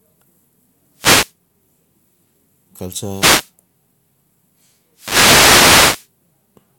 Culture